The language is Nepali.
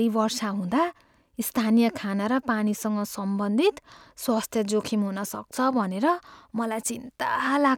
वर्षा हुँदा स्थानीय खाना र पानीसँग सम्बन्धित स्वास्थ्य जोखिम हुन सक्छ भनेर मलाई चिन्ता